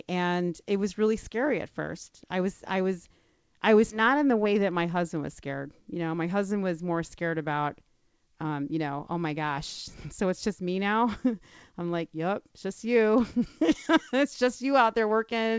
and it was really scary at first. I was I was I was not in the way that my husband was scared. You know, my husband was more scared about, um, you know, oh my gosh, so it's just me now. I'm like, yep, it's just you. it's just you out there working.